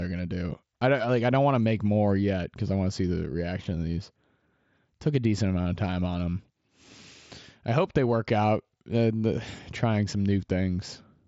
gonna do. I don't like. I don't want to make more yet because I want to see the reaction of these. Took a decent amount of time on them. I hope they work out. And uh, the, trying some new things.